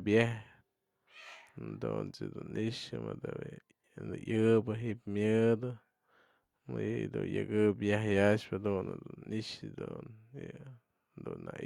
dunt's dun i'ixë mëdë bi'i yë'ëbë ji'ib myëdë mëdyë du yë'ëk ë'ëbë yaj ya'axpë dun i'ixë yë du na'a